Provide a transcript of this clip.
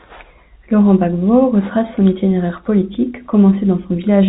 Laurent Gbagbo retrace son itinéraire politique, commencé dans son village